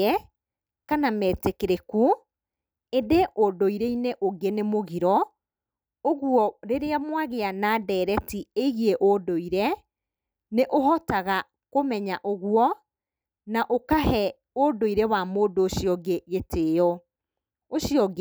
kana metĩkĩrĩku, ĩndĩ ũndũire-inĩ ũngĩ nĩ mũgiro, ũguo rĩrĩa mwagĩa na ndereti ĩgiĩ ũndũire, nĩũhotaga kũmenya ũguo na ũkahe ũndũire wa mũndũ ũcio ũngĩ gĩtĩyo. Ũcio ũngĩ,